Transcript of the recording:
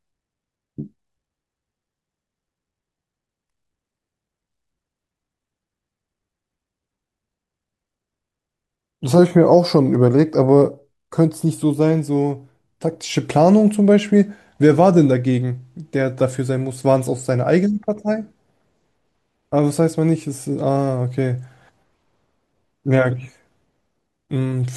Das habe ich mir auch schon überlegt, aber könnte es nicht so sein, so taktische Planung zum Beispiel? Wer war denn dagegen, der dafür sein muss? Waren es aus seiner eigenen Partei? Aber das weiß man nicht. Es, ah, okay. Ja, Mm,